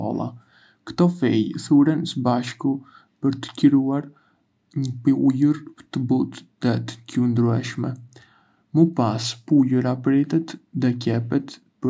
holla. ktò fije thuren së bashku për të krijuar një pëlhurë të butë dhe të qëndrueshme. Më pas, pëlhura pritet dhe qepet